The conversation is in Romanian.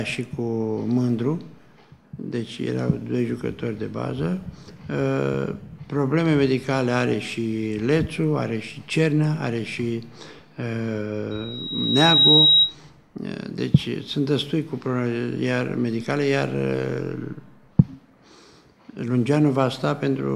și cu Mândru, deci erau doi jucători de bază. Eh, Probleme medicale are și Lețu, are și Cernă, are și uh, Neagu, uh, deci sunt destui cu probleme iar medicale, iar uh, Lungeanu va sta pentru